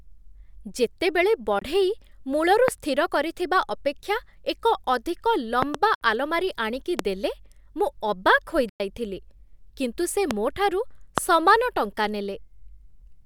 ଯେତେବେଳେ ବଢ଼େଇ ମୂଳରୁ ସ୍ଥିର କରିଥିବା ଅପେକ୍ଷା ଏକ ଅଧିକ ଲମ୍ବା ଆଲମାରୀ ଆଣିକି ଦେଲେ, ମୁଁ ଅବାକ୍ ହୋଇଯାଇଥିଲି, କିନ୍ତୁ ସେ ମୋଠାରୁ ସମାନ ଟଙ୍କା ନେଲେ।